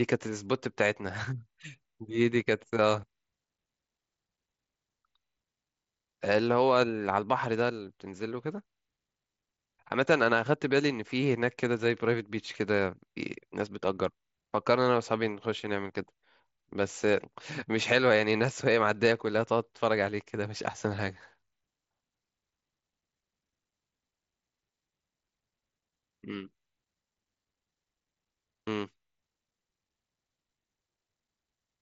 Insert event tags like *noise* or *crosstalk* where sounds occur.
كانت السبوت بتاعتنا *laughs* دي دي كانت اه اللي هو اللي على البحر ده اللي بتنزله كده عامة انا اخدت بالي ان في هناك كده زي برايفت بيتش كده في ناس بتأجر فكرنا انا واصحابي نخش نعمل كده بس مش حلوة يعني الناس وهي معدية كلها تقعد تتفرج عليك كده مش احسن حاجة امم امم